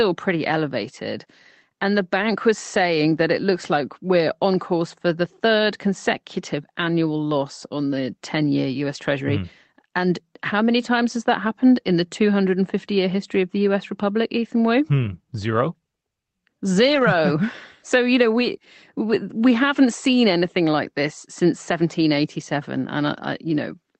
still pretty elevated. And the bank was saying that it looks like we're on course for the third consecutive annual loss on the 10 year US Treasury. Mm. And how many times has that happened in the 250 year history of the US Republic, Ethan Wu? Hmm. Zero. Zero. so you know we, we, we haven't seen anything like this since 1787, and I, uh, I, uh, you know